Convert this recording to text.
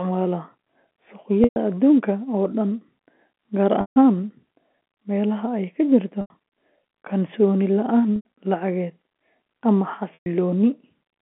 isticmaalaa suuqyada adduunka oo dhan, gaar ahaan meelaha ay ka jirto kalsooni la’aan lacageed ama xasillooni